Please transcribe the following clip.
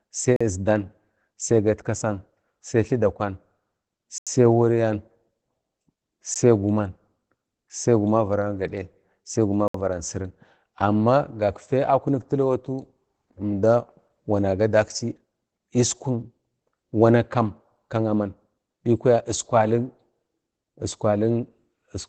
sai izdan, sai gatkasan, sai tlidakwan, sai wuryun, sai guman, sai guman varau gadi, sai guman varau sirin. Amma gakfe akunik tirawatu əmda wanaga daksi iskuk wana kam kak aman bikwa iskwalik-iskwalik-iskwalik